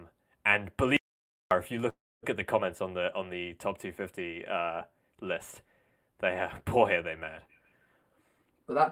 and believe are. If you look at the comments on the on the top 250 uh, list, they are boy are they mad. But that